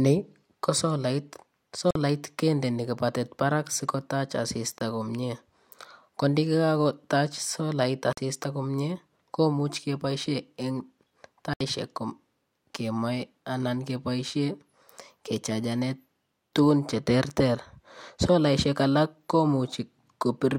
Nii ko solait, solait kendeni kipatiit barak sikotach asista komie , ko ido kakotach solait asista komie komuch keboishen en taishek kemoi anan keboishen kechachenen tukun cheterter, solaishe alakkomuch keboishen kebir